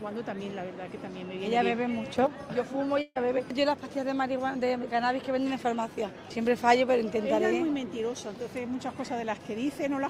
cuando también, la verdad que también me viene Ella bebe mucho, yo fumo y ella bebe. Yo las pastillas de marihuana, de cannabis que venden en farmacia, siempre fallo, pero intentaré. es muy mentiroso, entonces muchas cosas de las que dice no las